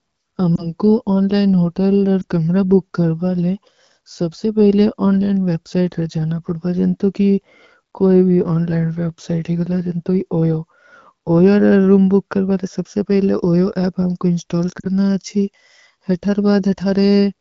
ଅମାଂକୂ online hotel ଔର କମ୍ରା ବୁକ କରବାଲେ, ସବସେ ପହିଲେ ଓନ୍ଲାଇନ ଵେବସାଇଟ ଜାନା ପଡବା, ଜିନ୍ତୋ କୀ କୋଈ ଭୀ ଓନ୍ଲାଇନ ଵେବସାଇଟ ହୀ ଗଲା, ଜିନ୍ତୋ କୀ ଓଯୋ। ଓଯୋ ଔର ରୂମ ବୁକ କରବାଲେ, ସବସେ ପହିଲେ ଓଯୋ ଏପ ହମକୋ ଇଂସ୍ଟଲ କରନା ଆଚୀ, ହେଥାର ବାଦ, ହେଥାରେ